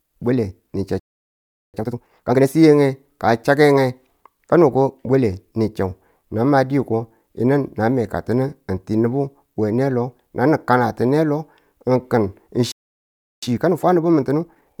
bwale ni cha chabtutu ka ki̱n a siye ng ka a chakke nge kano ko bwale ni chau na madi yiko yinu na mekatunu ng ti nubu we nelo na kanati nelo ng kan ng chi yaning fwa nubu mi̱n ti ning